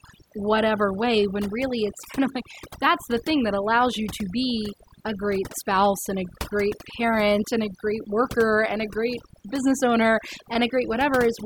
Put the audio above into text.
whatever way, when really it's kind of like that's the thing that allows you to be a great spouse and a great parent and a great worker and a great business owner and a great whatever is